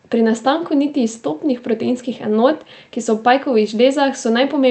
Pri nastanku niti iz topnih proteinskih enot, ki so v pajkovih žlezah, so